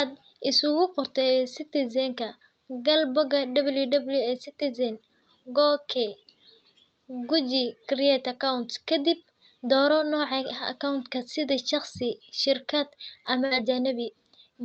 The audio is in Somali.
aad iskugu qorto, gal www.e-citizen.go.ke. Ku dhufo Create Account, kadib dooro noca account sida shirkad, shaqsi, ama ajanabi.